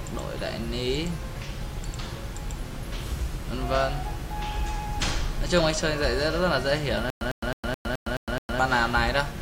đổi đại lý vân nói chung anh chơi dạy rất, rất là dễ hiểu nên bạn làm này đâu